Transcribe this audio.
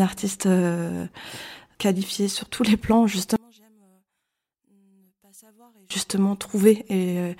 artiste euh, qualifiée sur tous les plans. Justement, j'aime euh, ne pas savoir et justement trouver. Et